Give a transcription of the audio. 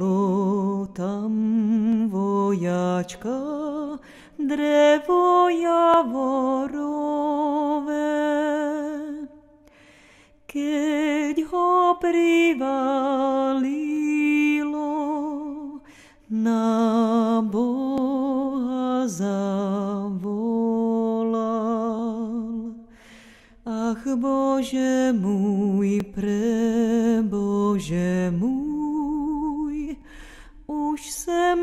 tam vojačka drevo javorové. Keď ho privali na Boha zavolal. Ach Bože môj, prebože môj, už sem